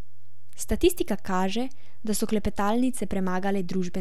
Statistika kaže, da so klepetalnice premagale družbena